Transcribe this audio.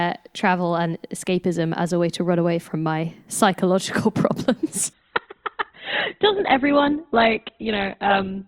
travel and escapism as a way to run away from my psychological problems. Doesn't everyone? Like, you know, um,